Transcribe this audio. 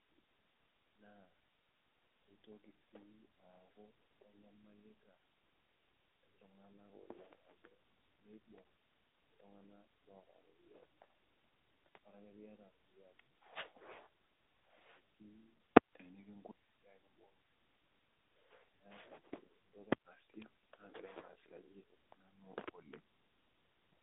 naa itoki sii aaku itanyamalita iltung'anak oleng amu miibung iltung'anak oota iropiyiani. Ore ake piiyata iropiyiani, metii enekinkuni pee kimbung'i. Neeku entoki e nking'asia naagira aing'asiyie nanu oleng